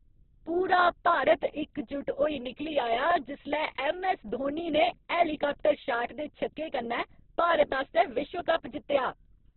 पूरा भारत इकजुट होई निकली आया जिसलै ऐम्म.ऐस्स. धोनी ने हेलीकाप्टर शाट दे छक्के कन्नै भारत आस्तै विश्व कप जित्तेआ।